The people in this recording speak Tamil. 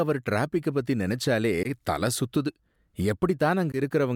ஹவர் டிராஃபிக்க பத்தி நினைச்சாலே தல சுத்துது, எப்படித்தான் அங்க இருக்கவங்க